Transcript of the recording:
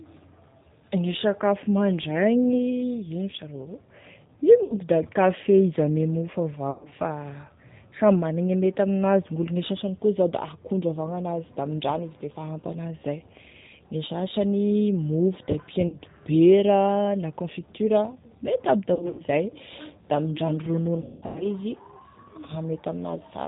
Gne sakafo mandraigny ino sa rô io manko da kafe izy ame mofo avao, fa samby managny e mety amin'azy zany gn'olo gnane sasany zao da akondro avao gn'anazy da mindrano izy defa ampy an'azy zay, gne sasany mofo da ampiagny dobera na confiture mety aby daoly zay da mindrano ronono amin'izay izy da mety amin'azy sara.